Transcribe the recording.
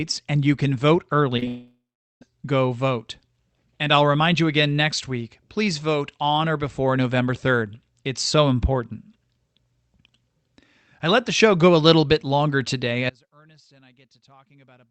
and you can vote early, go vote. And I'll remind you again next week please vote on or before November 3rd. It's so important. I let the show go a little bit longer today as